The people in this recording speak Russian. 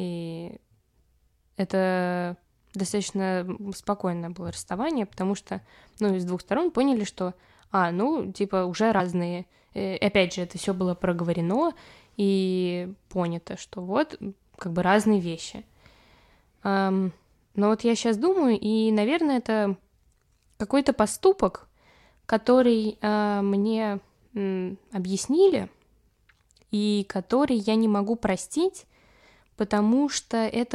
и это достаточно спокойное было расставание, потому что, ну, из двух сторон поняли, что, а, ну, типа, уже разные. Э, и, опять же, это все было проговорено и понято, что вот, как бы разные вещи. но вот я сейчас думаю, и, наверное, это какой-то поступок, который а, мне объяснили, и который я не могу простить, потому что это